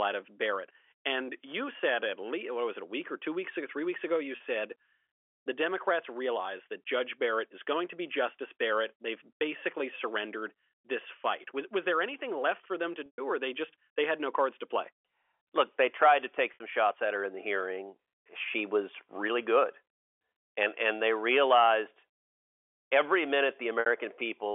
out of Barrett. And you said at least, what was it, a week or two weeks ago, three weeks ago, you said the Democrats realize that Judge Barrett is going to be Justice Barrett. They've basically surrendered this fight. Was, was there anything left for them to do or they just, they had no cards to play? Look, they tried to take some shots at her in the hearing she was really good. And, and they realized every minute the American people